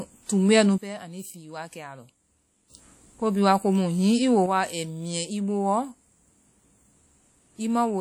tumbuɛ nu, anui fii wa kɛ a lɔ. Ko binwa ko mu hiŋi ii woa ai miɛ ii boɔ, ii ma wo